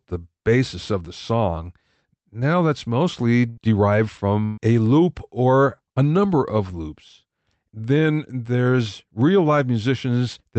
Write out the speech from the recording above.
the basis of the song, now that's mostly derived from a loop or a number of loops. Then there's real live musicians